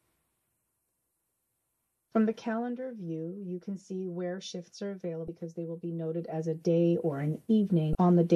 From the calendar view, you can see where shifts are available because they will be noted as a day or an evening on the day